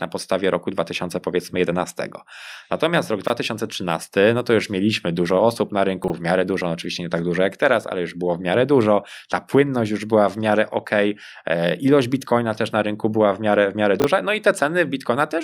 na podstawie roku 2011. Natomiast rok 2013, no to już mieliśmy dużo osób na rynku, w miarę dużo, no oczywiście nie tak dużo jak teraz, ale już było w miarę dużo, ta płynność już była w miarę ok, e, ilość bitcoina też na rynku była w miarę, w miarę duża, no i te ceny bitcoina też